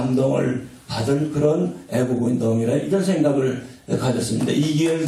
감동을 받을 그런 애국운동이라 이런 생각을 가졌습니다. 이 기회를